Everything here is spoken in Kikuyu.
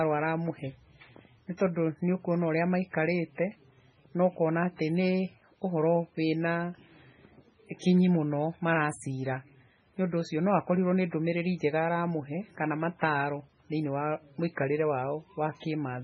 aramũhe, nĩ tondũ nĩ ũkuona ũrĩa maikarĩte na ũkona atĩ nĩ ũhoro wĩna kinyi mũno maracira nĩ ũndũ ũcio no akorirwo nĩ ndũmĩrĩri njega aramũhe kana mataro thĩiniĩ wa mũikarĩre wao wa kĩmaathai.